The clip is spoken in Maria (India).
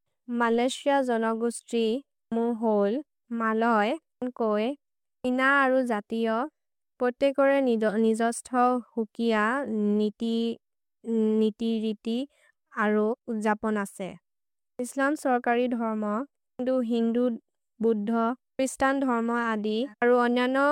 मलय्सिअ जनगुस्त्रि मु होल् मलोय् कोए इन अरु जतिओ पोते कोरे निजस्थ हुकिअ निति रिति अरु जपोन् असे। इस्लम् सर्करि धर्म, हिन्दु-हिन्दु बुद्ध, क्रिस्तन् धर्म अदि अरु अन्यन